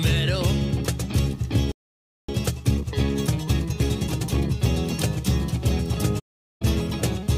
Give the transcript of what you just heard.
primero.